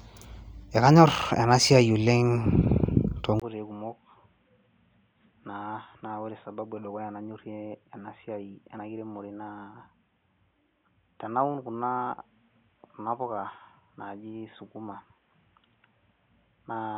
Ekanyorr ena siai oleng toonkoitoi kumok naa, naa ore sababu e dukuya nanyorrie ena siai ena kiremore naa tenaun kuna puka naaji sukuma naa